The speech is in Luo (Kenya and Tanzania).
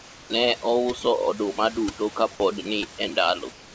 ne ouso oduma duto ka pod ni e ndalo